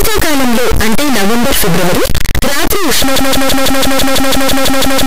శీతాకాలంలో అంటే November February, రాత్రి ఉష్ణోగ్రత